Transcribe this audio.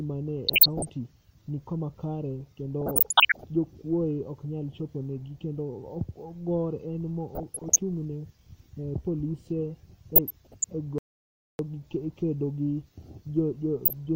mane kaunti nikama kare kendo jokuoe ok nyal choponegi kendo ogore, en ema ochungne polise e kedogi